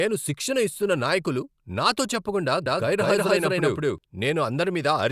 నేను శిక్షణ ఇస్తున్న నాయకులు నాతో చెప్పకుండా గైర్హాజరైనప్పుడు నేను అందరిమీద